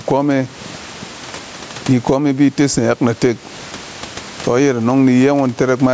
ikↄ me, ni iko me bi tes nayak natek. Tↄ ayɛt anↄng ni iyɛ ngↄn tsrsk